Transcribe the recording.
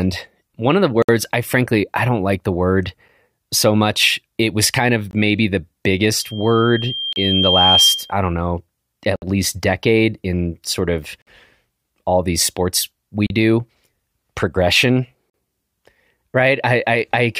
one of the words I frankly I don't like the word so much. It was kind of maybe the biggest word in the last, I don't know, at least decade in sort of all these sports we do progression right i i, I